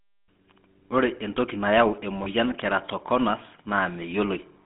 ore entoki nayau emoyian keratoconus na meyioloi.